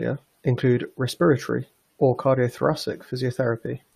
include respiratory or cardiothoracic physiotherapy.